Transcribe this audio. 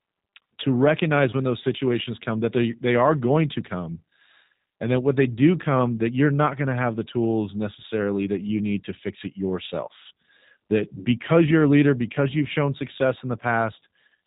to recognize when those situations come that they they are going to come and that when they do come that you're not going to have the tools necessarily that you need to fix it yourself that because you're a leader because you've shown success in the past